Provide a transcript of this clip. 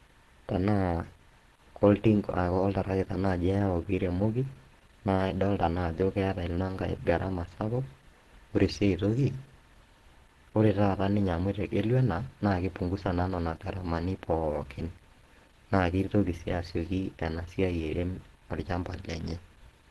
tanaa koltinka koltarakita naaji eyau piremoki naa idolita naa ajo keeta inankae gharama sapuk ore sii aetoki ore taata ninye amu etegelua ena naa kipungusa naa nena gharamani pookin naa kitoki sii asioki ena siai airem orchamba lenye.